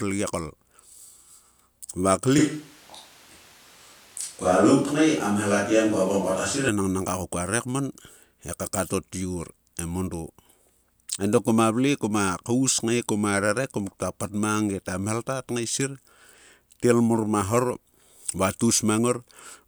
lgiekol. Va klik kua laut kngae, amhel atgiang. kua vokong ko ta sir enang nanga ko kau kmon. e kmon e kaka to tyar, e mondo.edo koma vle. koma kaus kngae, koma rere, kom ktua pat mang ge te a mhelta tngae sir. el mor ma hor. va taus mang ngor